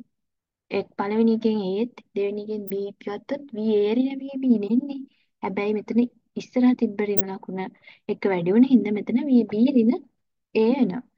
ඒ පළවෙනි එකෙන් ඒත් දෙවෙනි එකෙන් b ගත්තොත් v a රින v b නෙන්නේ. හැබැයි මෙතන ඉස්සරහ තිබ්බ ඍණ ලකුණ එක වැඩි වෙන හින්දා මෙතන VB ඍණ A එනවා.